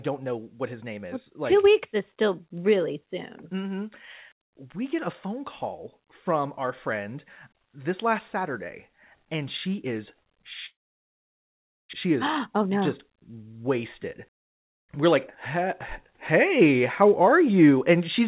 don't know what his name is. Like two weeks is still really soon. Mm-hmm. We get a phone call from our friend this last Saturday, and she is shit She is oh no, just wasted. We're like, hey, how are you? And she's